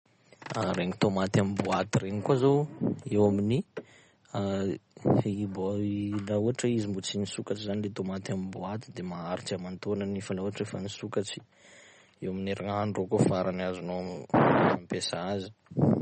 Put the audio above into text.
Regny tômaty am' boaty regny koa zao eo amin'ny hiboa- i- laha ohatry hoe izy mbô tsy nisokatsy zany le tômaty am' boaty de maharitsy aman-taonany, fa laha ohatry hoe fa nisokatsy eo amin'ny herignandro eo koa farany azonao ampiasa azy.